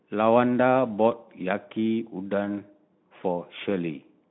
Lawanda bought Yaki Udon for Shirlie